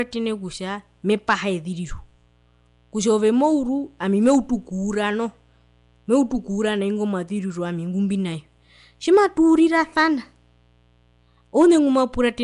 kutja mepaha eziriro kutja ove mouru ami meutu okuura noho meutu okuura naingo maziriro ami ngumbinayo tjimaatuurirasa oune ngmapuratene